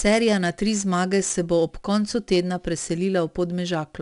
Serija na tri zmage se bo ob koncu tedna preselila v Podmežaklo.